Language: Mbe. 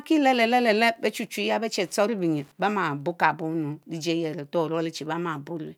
léh beh ehu chuya beh chéé tshoro bienyin beh ma burrka borr lejieye aretor oruole beh ma burueh;